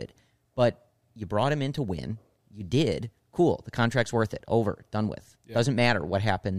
but you brought him in to win. You did cool. The contract's worth it. Over. Done with. Yeah. Doesn't matter what happens